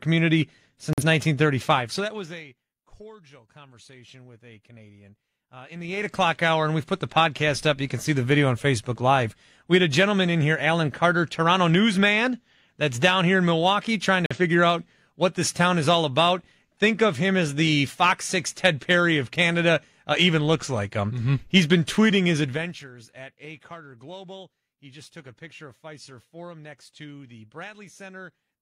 community since 1935. So that was a cordial conversation with a Canadian uh, in the eight o'clock hour, and we've put the podcast up. You can see the video on Facebook Live. We had a gentleman in here, Alan Carter, Toronto newsman, that's down here in Milwaukee, trying to figure out what this town is all about think of him as the Fox 6 Ted Perry of Canada, uh, even looks like him. Mm-hmm. He's been tweeting his adventures at A. Carter Global. He just took a picture of Fiserv Forum next to the Bradley Center.